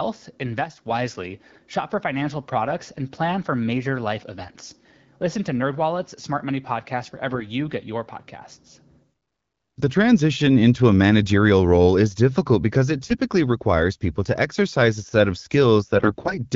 wealth, invest wisely, shop for financial products, and plan for major life events. Listen to NerdWallet's Smart Money podcast wherever you get your podcasts. The transition into a managerial role is difficult because it typically requires people to exercise a set of skills that are quite